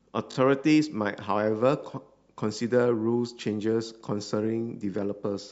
authorities might however consider rules changes concerning developers